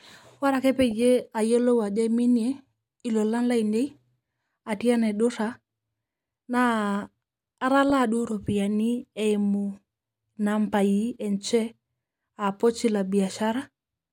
Ore ake peyie ayiolou ajo aiminie ilolan lainei, atii enaidurra, naa atalaa duo ropiyiani eimu nambai enche ah pochi la biashara,